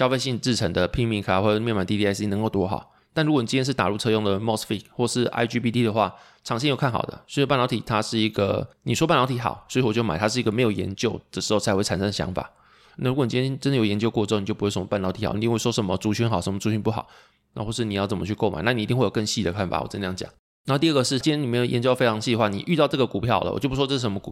消费性制成的拼命卡或者面板 DDIC 能够多好？但如果你今天是打入车用的 MOSFET 或是 IGBT 的话，长线有看好的。所以半导体它是一个，你说半导体好，所以我就买。它是一个没有研究的时候才会产生的想法。那如果你今天真的有研究过之后，你就不会说半导体好，你会说什么族群好，什么族群不好，那或是你要怎么去购买，那你一定会有更细的看法。我这样讲。然后第二个是，今天你没有研究非常细的话，你遇到这个股票了，我就不说这是什么股